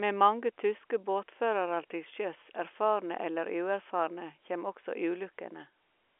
Med mange tyske båtførarar til sjøs, erfarne eller uerfarne, kjem også ulukkene.